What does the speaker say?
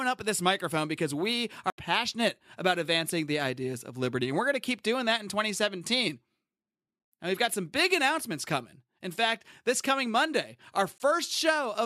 up at this microphone because we are passionate about advancing the ideas of liberty. And we're going to keep doing that in 2017. And we've got some big announcements coming. In fact, this coming Monday, our first show of